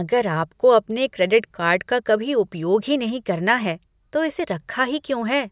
अगर आपको अपने क्रेडिट कार्ड का कभी उपयोग ही नहीं करना है तो इसे रखा ही क्यों है?